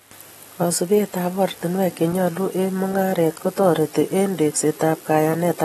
Kosubet ab ortinuek chenyolu eng mungaret kotareti eng teksetab kayanetab